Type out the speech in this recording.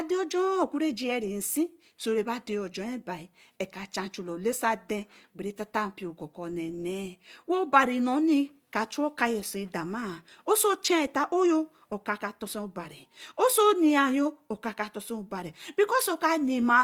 de-join ku ri jahsi so reba dejoin bi ɛke cha jula olisa aden bari otentenpio kuku-ne-nee we obari-nune ka chu oka-ye so demai so uchei ta-oh oka ka tosi obari oso yee-oh oka ka dosi-obari because kɔ̄ oka yima